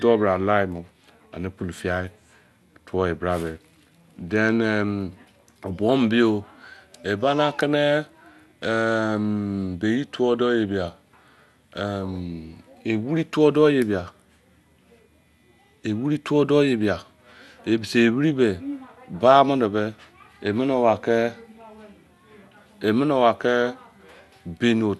doubra igne an polo ficu tuye bra me. then ehn o bo mo biyo egba na kene ehm be tuwu de bia ehn e wiri tuwu do ye bia ewiri tuwu do ye bia e sibiri be ba mo nu be omene wake bain